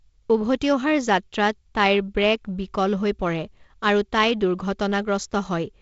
উভতি অহাৰ যাত্ৰাত তাইৰ ব্ৰে'ক বিকল হৈ পৰে আৰু তাই দুৰ্ঘটনাগ্ৰস্ত হয়,